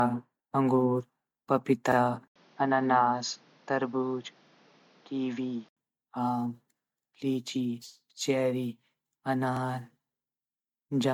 अंगूर, पपीता, अननास, तरबूज़, कीवी, आम, लीची, चेरी, अनार,